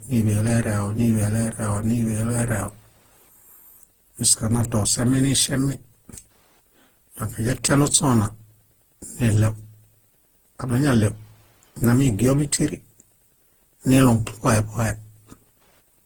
níḃelo ereho, níḃelo ereho, níḃelo ereho juska natosembeniiŝemi. Dõkatianośona, niɭew, amiñaɭew, ñamigiomi tíri, niluŋ ṗohe ṗohe,